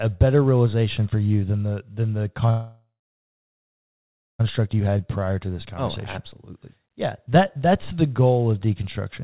a better realization for you than the than the construct you had prior to this oh, conversation? Oh, absolutely. Yeah, that that's the goal of deconstruction.